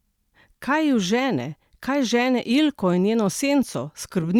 Kaj ju žene, kaj žene Ilko in njeno senco,